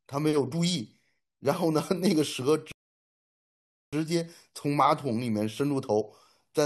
他没有注意，然后呢，那个蛇直接从马桶里面伸出头，在